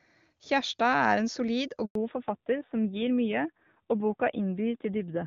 Kjærstad er en solid og god forfatter som gir mye, og boka innbyr til dybde.